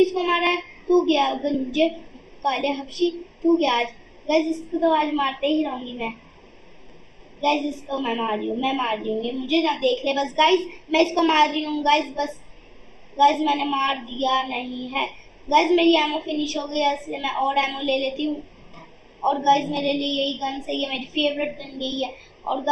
किसको मारा है तू गया मुझे काले हफ्शी तू गया आज गाइस इसको तो आज मारते ही रहूँगी मैं गाइस इसको मैं मार रही हूँ मैं मार रही हूँ ये मुझे ना देख ले बस गाइस मैं इसको मार रही हूँ गाइस बस गाइस मैंने मार दिया नहीं है गाइस मेरी एमओ फिनिश हो गई है इसलिए मैं और एमओ ले लेती हूँ और गाइस मेरे लिए यही गन से ये मेरी फेवरेट गन गई है और